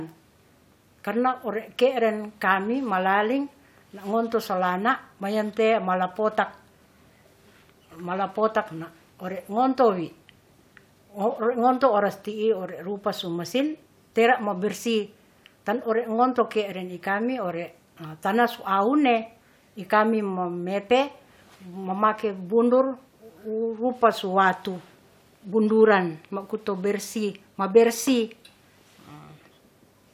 karna o're ke'ren kami malaling na ngonto so lana mayante'e malapotak, malapotak na' ore ngonto wi, ngonto oras ti'i ore rupa so mesin tera mambersih tan ore ngonto ke'ren i kami ore tana su awune i kami mamepe mamake bundur rupa suwatu bunduran makoto bersih ma bersih